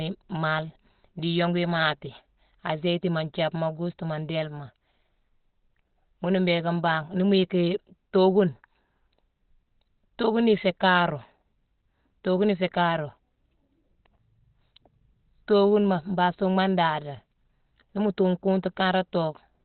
maale, dii iyongu imaati: azéyitima, nthiabma, kuusuma, ndéélema. Ghuna mbhééké mbangh, nii mu yicki tookune, tookune na iféé kaaru, tookune iféé kaaru. Tookunema, mbangh suumma ndaada. Nii mu tuu nkuutu kanra tookh